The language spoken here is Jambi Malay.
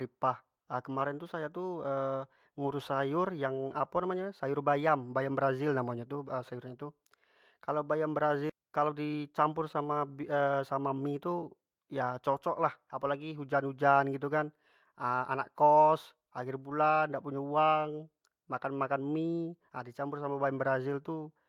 gipah, kemaren tu sayo tu ngurus sayo yang apo namo nyo tu sayur bayam, bayam brazil namo nyo tu sayur nyo tum kalau bayam brazil kalau di campur sama sama mie itu ya cocok lah apalagi hujan hujan gitu kan anak kost akhir bulan dak punyo uang makan makan mie di campur samo bayam brazil tu